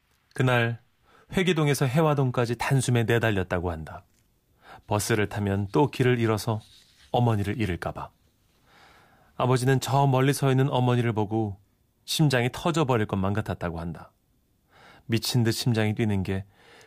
그날 회기동에서 해화동까지 단숨에 내달렸다고 한다. 버스를 타면 또 길을 잃어서 어머니를 잃을까봐. 아버지는 저 멀리 서 있는 어머니를 보고 심장이 터져버릴 것만 같았다고 한다. 미친 듯 심장이 뛰는 게